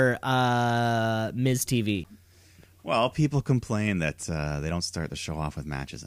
uh, Miz TV. Well, people complain that uh, they don't start the show off with matches